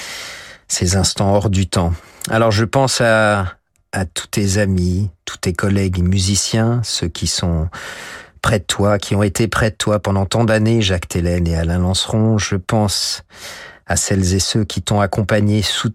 ces instants hors du temps. Alors je pense à, à tous tes amis, tous tes collègues musiciens, ceux qui sont près de toi, qui ont été près de toi pendant tant d'années, Jacques Télène et Alain Lanceron. Je pense à celles et ceux qui t'ont accompagné,